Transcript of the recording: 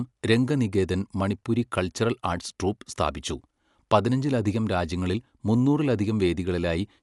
'Ranganiketan Manipuri cultural arts troupe' സ്ഥാപിച്ചു, പതിനഞ്ചിലധികം രാജ്യങ്ങളിൽ മുന്നൂറിലധികം വേദികളിലായി